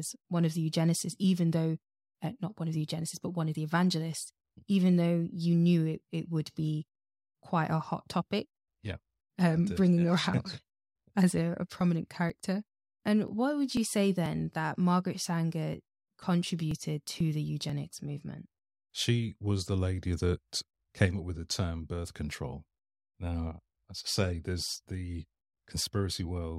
as one of the eugenicists, even though uh, not one of the eugenicists, but one of the evangelists, even though you knew it, it would be quite a hot topic. Yeah. Um, bringing her out as a, a prominent character. And what would you say then that Margaret Sanger contributed to the eugenics movement? She was the lady that came up with the term birth control. Now, as I say, there's the conspiracy world